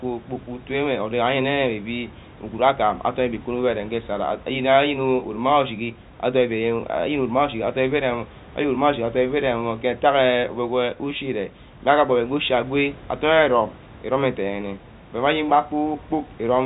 kpor-kpork utu enwe edo-igaha nne yene mebi uguru agam ato nibi ikunor geh erem ke esera, ayen ayen urum ma ushigi adorn ibi irem, ayene uruma achigi adorn ibi irem wor, ayene uruma achi adorn adorn ibi irem wor ke ntage ushi ere, mbah agam ouen ku ushi ago adorn ero-rome irome dene ouen wor ayen ba kpor-kpork erome